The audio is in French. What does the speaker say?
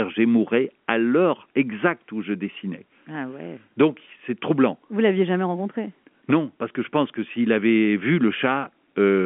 Hergé mourait à l'heure exacte où je dessinais. Ah Donc c'est troublant. Vous l'aviez jamais rencontré Non, parce que je pense que s'il avait vu le chat, euh,